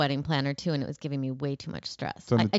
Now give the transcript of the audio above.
wedding planner too, and it was giving me way too much stress. So I, Na- I